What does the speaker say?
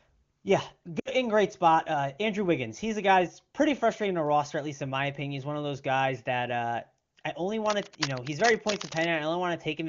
Yeah, good in great spot. Uh, Andrew Wiggins, he's a guy that's pretty frustrating to roster, at least in my opinion. He's one of those guys that uh, I only want to, you know, he's very points dependent. I only want to take him